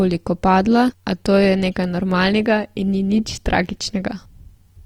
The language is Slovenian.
nekoliko padla, a to je nekaj normalnega in ni nič tragičnega.